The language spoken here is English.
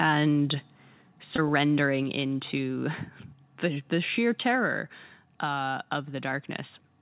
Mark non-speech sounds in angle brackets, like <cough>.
and surrendering into <laughs> the, the sheer terror uh, of the darkness.